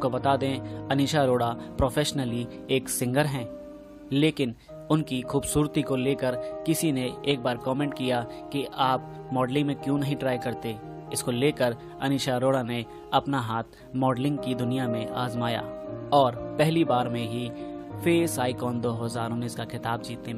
बता दें अनिशा अरोड़ा प्रोफेशनली एक सिंगर हैं लेकिन उनकी खूबसूरती को लेकर किसी ने एक बार कमेंट किया कि आप मॉडलिंग में क्यों नहीं ट्राई करते इसको लेकर अनिशा अरोड़ा ने अपना हाथ मॉडलिंग की दुनिया में आजमाया और पहली बार में ही फेस आइकॉन 2019 का खिताब जीतने